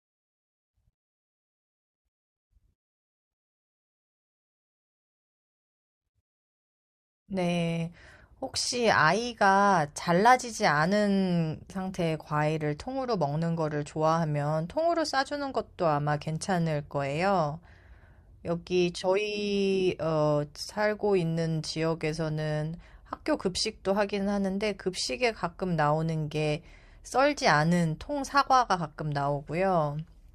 네. 혹시 아이가 잘라지지 않은 상태의 과일을 통으로 먹는 거를 좋아하면 통으로 싸주는 것도 아마 괜찮을 거예요. 여기 저희 어, 살고 있는 지역에서는 학교 급식도 하긴 하는데 급식에 가끔 나오는 게 썰지 않은 통 사과가 가끔 나오고요.